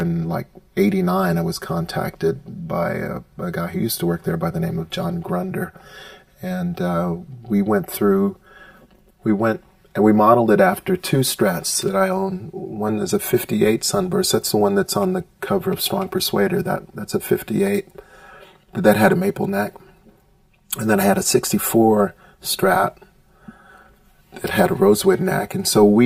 in like '89. I was contacted by a, a, guy who used to work there by the name of John Grunder, and uh, we went through, we went and we modeled it after two Strats that I own. One is a '58 Sunburst. That's the one that's on the cover of Strong Persuader. That that's a '58, but that had a maple neck, and then I had a '64 Strat that had a rosewood neck, and so we